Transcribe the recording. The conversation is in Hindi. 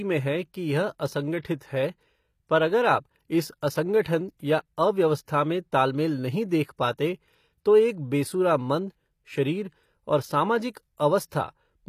में है कि यह असंगठित है पर अगर आप इस असंठन या अव्यवस्था में तालमेल नहीं देख पाते तो एक बेसुरा मन, शरीर और सामाजिक अवस्था